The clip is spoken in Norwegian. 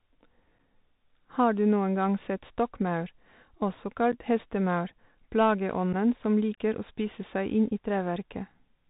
Har du noen gang sett stokkmaur, også kalt hestemaur, plageånden som liker å spise seg inn i treverket?